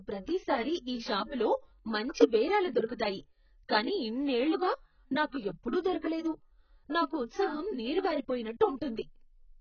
ప్రతిసారి ఈ షాపులో మంచి బేరాలు దొరుకుతాయి కానీ ఇన్నేళ్లుగా నాకు ఎప్పుడూ దొరకలేదు. నాకు ఉత్సాహం నీరుకారిపోయినట్టు ఉంటుంది.